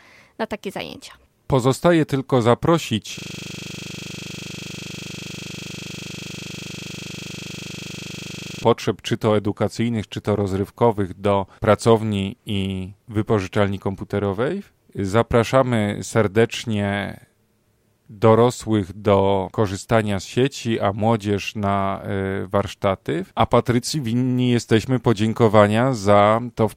na takie zajęcia. Pozostaje tylko zaprosić potrzeb, czy to edukacyjnych, czy to rozrywkowych, do pracowni i wypożyczalni komputerowej. Zapraszamy serdecznie dorosłych do korzystania z sieci, a młodzież na e, warsztaty, a Patrycji winni jesteśmy podziękowania za to